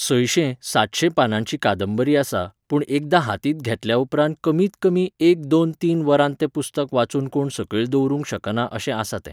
सयशे, सातशे पानांची कादंबरी आसा, पूण एकदां हातींत घेतल्या उपरांत कमीत कमी एक दोन तीन वरांत तें पुस्तक वाचून कोण सकयल दवरूंक शकना अशें आसा तें.